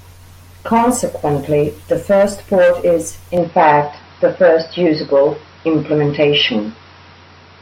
Consequently, the first port is, in fact, the first usable implementation.